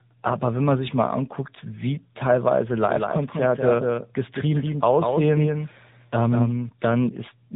Aber wenn man sich mal anguckt, wie teilweise Live-Konzerte gestreamt aussehen, ähm, dann ist,